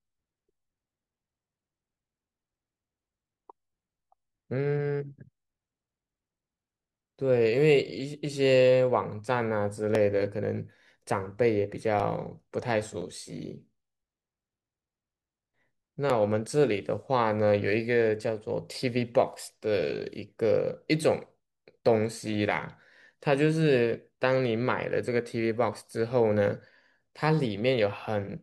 嗯，对，因为一一些网站啊之类的，可能长辈也比较不太熟悉。那我们这里的话呢，有一个叫做 TV Box 的一个一种东西啦，它就是当你买了这个 TV Box 之后呢，它里面有很